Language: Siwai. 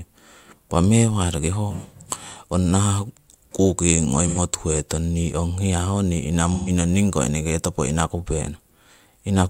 Impa mewa roki ho ong nahah kuki ngoimo tuhetong, ni ong hiya ho nii inamui nong ningii ko eneke topo inakupenong,